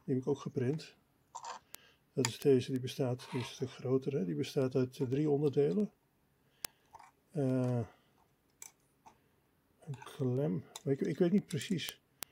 Die heb ik ook geprint. Dat is deze, die bestaat, die is een stuk groter, hè? die bestaat uit eh, drie onderdelen. Eh, een klem, ik, ik, weet niet precies